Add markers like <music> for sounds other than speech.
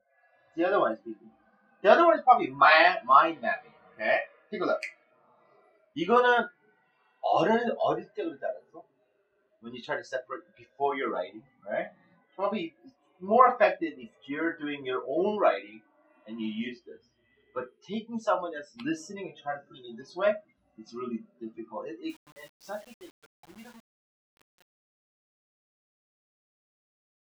<clears throat> the other one is speaking. The other one is probably mind mind mapping. Okay? Take a look. 이거는 어른 어릴 때 그러지 않았어? When you try to separate before you're writing, right? Probably more effective if you're doing your own writing and you use this. But taking someone that's listening and trying to put it in this way, it's really difficult. It, it, and 쌓기 때 이거 정리를 할 수가 없어요. Organize가 안 되는 거예요.